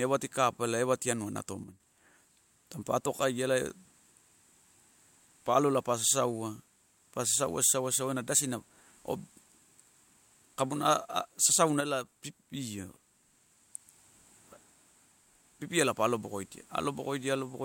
ewati kapa ela ewati anua nato mani. Tampa atokaia elae, palolapa sasaua, pa sasaua, sasaua, sasaua ena dasina kabuna sasaua ela pipio. Pipiala pa alobokoidia, alobokoidia, alobokoidia